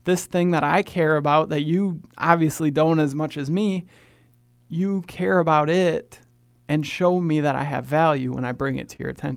this thing that I care about that you obviously don't as much as me, you care about it and show me that I have value when I bring it to your attention.